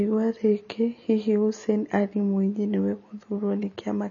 rĩngĩ. Hihi Hussein Ali Mwinyi nĩwe kũthurwo nĩ kiama